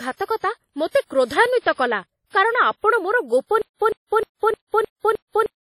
ମୋତେ କ୍ରୋଧାନ୍ଵିତ କଲା, କାରଣ ଆପଣ ମୋର ଗୋପନୀୟ କହିଦେଇଥିଲେ।